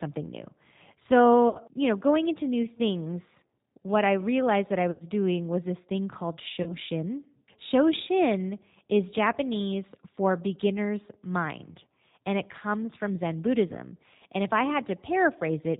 something new. So, you know, going into new things, what I realized that I was doing was this thing called Shoshin. Shoshin is Japanese for beginner's mind and it comes from Zen Buddhism. And if I had to paraphrase it,